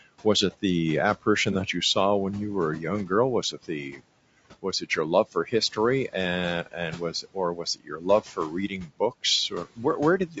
was it the apparition that you saw when you were a young girl? Was it the was it your love for history and, uh, and was or was it your love for reading books or where, where did the,